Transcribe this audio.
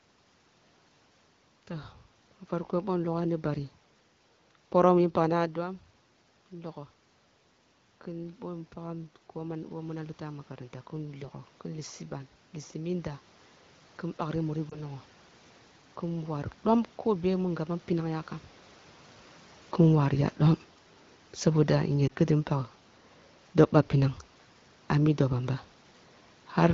Toh da farko boh nogam ni bari purom nyin pak ni aduam kin logoh kin bom koman who munam a luta a mkaranta kun logoh kin lissi ban lissi mi nda kin bagri muri gu nongoh, kin wari dom ko beh mun gaban pi am yankam kin wariya dom saboda inyar kadin pak dob ba pinang ami dobam ba fai